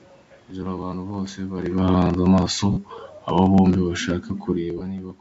joro abantu bose bari bahanzi amaso aba bombi ,bashaka kureba niba